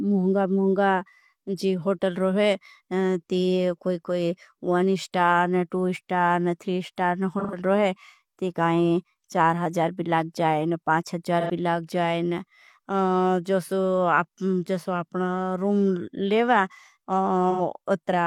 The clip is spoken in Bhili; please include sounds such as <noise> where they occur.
मुहंगा जी होटल रोहे कोई कोई एस्टान टूइस्टान थ्रीस्टान। होटल रोहे ते काई चार हाँजार भी लाग जाएन पांच हाँजार भी लाग। जाएन <hesitation> जोसु आपना रूम लेवा। <hesitation> उत्रा